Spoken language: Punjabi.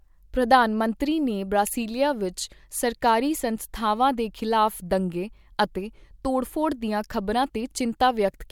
ਪ੍ਰਧਾਨ ਮੰਤਰੀ ਨੇ ਬ੍ਰਾਸੀਲੀਆ ਵਿੱਚ ਸਰਕਾਰੀ ਸੰਸਥਾਵਾਂ ਦੇ ਖ਼ਿਲਾਫ਼ ਦੰਗੇ ਅਤੇ ਤੋੜਫੋੜ ਦੀਆਂ ਖਬਰਾਂ ਤੇ ਚਿੰਤਾ ਵਿਅਕਤ